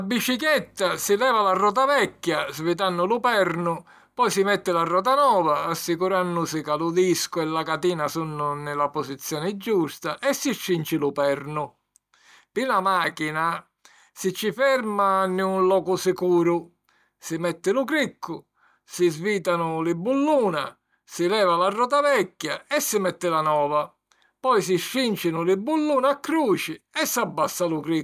bicichetta, si leva la rota vecchia svitannu lu pernu, poi si metti la rota nova assicurànnusi ca lu discu e la catina sunnu nni la posizioni giusta, e si strinci lu pernu. Pi na màchina, si ci ferma nni un locu sicuru, si metti lu criccu, si svìtanu li bulluna, si leva la rota vecchia e si metti la nova, poi si strìncinu li bulluna a cruci e s'abbassa lu